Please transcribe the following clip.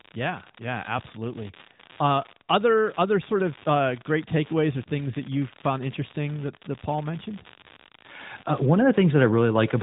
yeah yeah absolutely uh, other other sort of uh, great takeaways or things that you've found interesting that, that paul mentioned uh, one of the things that I really like